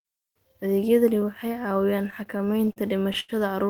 Adeegyadani waxay caawiyaan xakamaynta dhimashada